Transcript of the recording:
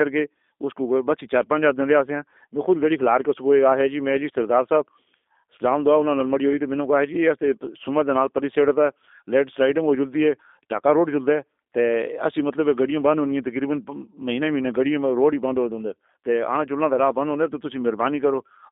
کے اُسکوں بس چار پنج ہتھ ڈیندے آساں۔ میں خود گڈّی کھیݙ کے سو کوئی ہے جی، میں جی سردار صاحب شام دیوا اُنا نال مری ہوئی تو میں کوں ہے جی اَسّتے سمو دیݨاݪ پَر سیݙتا لیٹس رائیڈنگ۔ اوہ جلدی ہے ٹاکا روڈ جلدی ہے۔ تے اَصل مطلب ہے گاڑیاں بند ہوݨی ہے۔ تقریباً مہینہ مہینہ گاڑیاں روڈ ہی بند ہو۔ ڈیندے تے آوݨا چلݨا تیرا بند ہو جاݨا۔ تو تسی مہربانی کرو۔